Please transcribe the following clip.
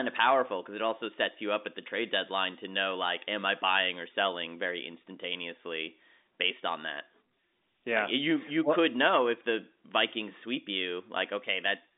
of powerful because it also sets you up at the trade deadline to know like, am I buying or selling very instantaneously based on that. Yeah, you you well, could know if the Vikings sweep you, like okay, that